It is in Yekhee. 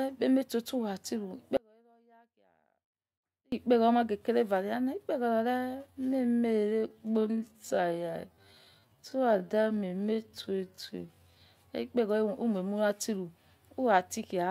eme soso umatiru ikpeghoro ikhi ikpeghoro mai kere va'ala ikpeghoro re emenie re kpo saya suida mie soso, umire mu ratiru, uratikhai